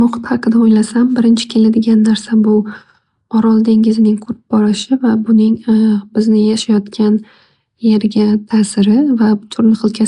muhit haqida o'ylasam birinchi keladigan narsa bu orol dengizining qurib borishi va buning bizni yashayotgan yerga tasiri va turli xil